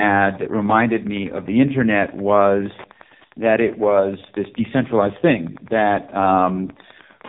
had that reminded me of the internet was that it was this decentralized thing that um,